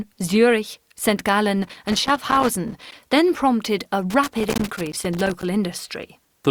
Zurich, St. Gallen, and Schaffhausen then prompted a rapid increase in local industry. The